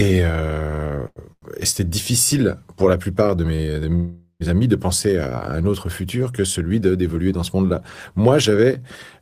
Euh, et, c'était difficile pour la plupart de mes, amis de penser à un autre futur que celui d'évoluer dans ce monde-là. Moi, j'avais,